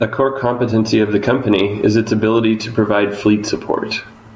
A core competency of the company is its ability to provide fleet support.